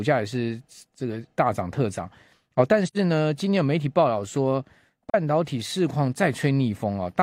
价也是这个大涨特涨。哦，但是呢，今天有媒体报道说。半导体市况再吹逆风啊！大